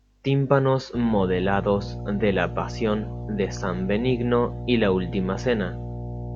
Tímpanos modelados de la pasión de San Benigno y la Última Cena.